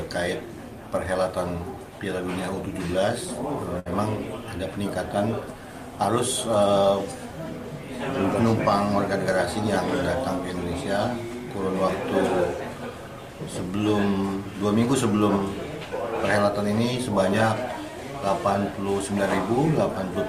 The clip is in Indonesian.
perhelatan Piala Dunia U17 eh, memang ada peningkatan arus uh, penumpang warga negara asing yang datang ke Indonesia kurun waktu sebelum dua minggu sebelum perhelatan ini sebanyak 89.087